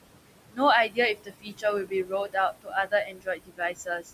no idea if the feature will be rolled out to other Android devices